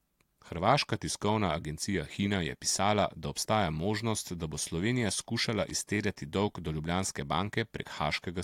Hrvaška tiskovna agencija Hina je pisala, da obstaja možnost, da bo Slovenija skušala izterjati dolg do Ljubljanske banke prek haaškega